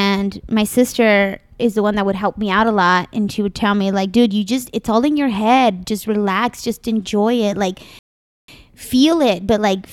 And my sister is the one that would help me out a lot, and she would tell me like, "Dude, you just it's all in your head. Just relax. Just enjoy it. Like." feel it but like